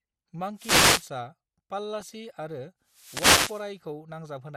मांकी फ'ल्सआ पल्लाची आरो वालपराईखौ नांजाबहोनाय